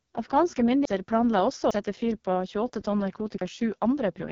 Afghanske myndigheter planla også sette fyr på 28 tonn narkotika i sju andre